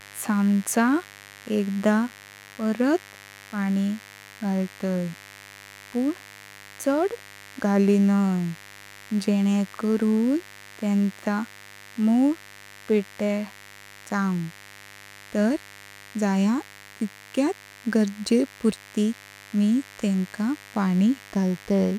सांचे एकदा परत पाणी घालतय पण चड घालिनाय जेने करुन तेनच मुल पीड्यार जावक, तर जया तितक्यात गरजे पुरती मी तेनका पाणी घालतय।